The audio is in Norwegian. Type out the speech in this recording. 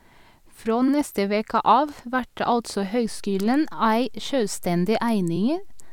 Frå neste veke av vert altså høgskulen ei sjølvstendig eining,